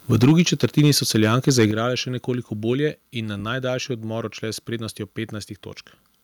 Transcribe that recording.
V drugi četrtini so Celjanke zaigrale še nekoliko bolje in na najdaljši odmor odšle s prednostjo petnajstih točk.